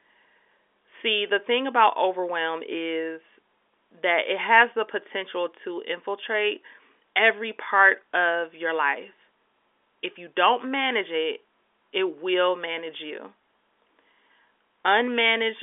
See, the thing about overwhelm is that it has the potential to infiltrate every part of your life. If you don't manage it, it will manage you. Unmanaged